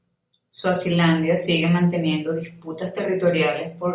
Suazilandia sigue manteniendo disputas territoriales por